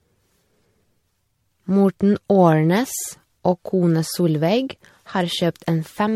Morten Aarnes og kona Solveig har kjøpt en